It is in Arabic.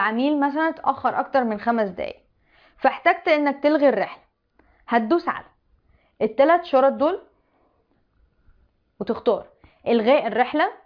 فالعميل مثلا اتأخر اكتر من خمس دقايق فاحتجت انك تلغي الرحلة هتدوس على التلات شرط دول وتختار الغاء الرحله